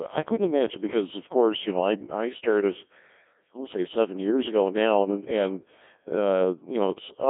I couldn't imagine because, of course, you know, I I started, I would say seven years ago now, and and uh, you know, it's uh,